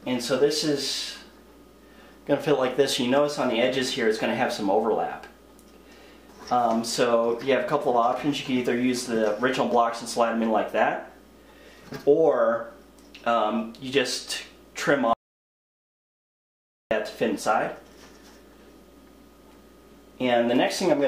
And so this is going to fit like this. You notice on the edges here it's going to have some overlap. Um, so you have a couple of options. You can either use the original blocks and slide them in like that, or um, you just trim off that to fit inside. And the next thing I'm going